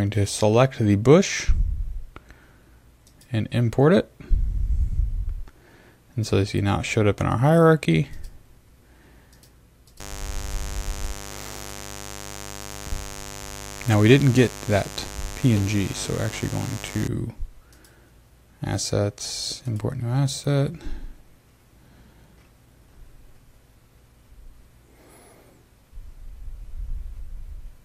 to select the bush and import it. And so you see now it showed up in our hierarchy. Now we didn't get that PNG, so we're actually going to assets, import new asset.